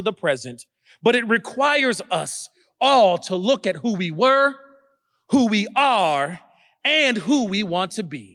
the present. But it requires us all to look at who we were, who we are, and who we want to be.